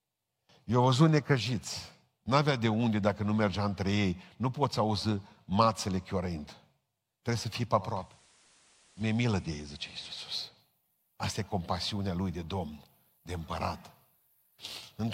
Eu văzut necăjiți. N-avea de unde dacă nu mergea între ei. Nu poți auzi mațele chiorăind. Trebuie să fii pe aproape. Mi-e milă de ei, zice Iisus. Asta e compasiunea lui de Domn, de împărat.